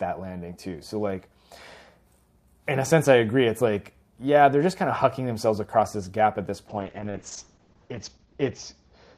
that landing too. So like, in a sense, I agree. It's like, yeah, they're just kind of hucking themselves across this gap at this point, and it's, it's, it's.